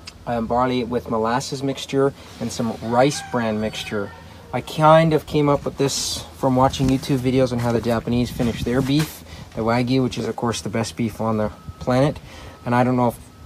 barley with molasses mixture and some rice bran mixture. I kind of came up with this from watching YouTube videos on how the Japanese finish their beef, the Wagyu, which is of course the best beef on the planet. And I don't know if